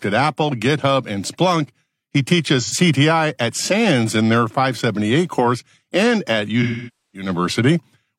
at Apple, GitHub, and Splunk. He teaches CTI at SANS in their 578 course and at Utah University,